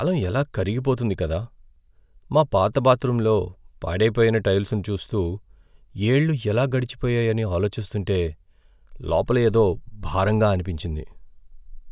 కాలం ఎలా కరిగిపోతుంది కదా. మా పాత బాత్రూంలో పాడైపోయిన టైల్స్ను చూస్తూ, ఏళ్లు ఎలా గడిచిపోయాయని ఆలోచిస్తుంటే.. లోపల ఏదో భారంగా అనిపించింది.